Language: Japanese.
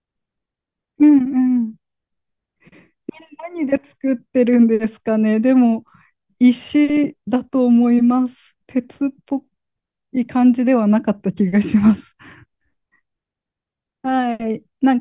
うんうん。何で作ってるんですかね。でも、石だと思います。鉄っぽい感じではなかった気がします。はい、なん